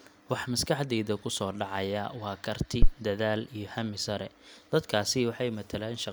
waxa maskaxdayda ku soo dhacaya waa karti, dadaal, iyo hammi sare. Dadkaasi waxay matalaan